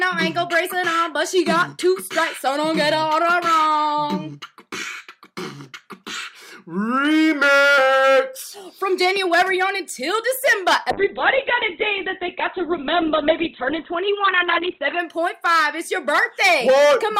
no ankle bracelet on, but she got two strikes, so don't get all the wrong. Remix. from January on until December. Everybody got a day that they got to remember. Maybe turning 21 on 97.5. It's your birthday. What? Come